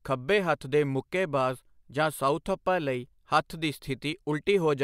ਖੱਬੇ ਹੱਥ ਦੇ ਮੁੱਕੇਬਾਜ਼ ਜਾਂ ਸਾਊਥਪਾ ਲਈ ਹੱਥ ਦੀ ਸਥਿਤੀ ਉਲਟੀ ਹੋ